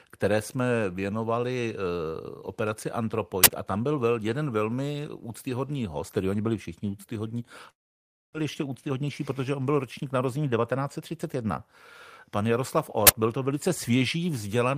které jsme věnovali operaci Antropoid a tam byl jeden velmi úctyhodný host, tedy oni byli všichni úctyhodní, byl ještě úctyhodnější, protože on byl ročník narození 1931 pan Jaroslav Ort. Byl to velice svěží, vzdělaný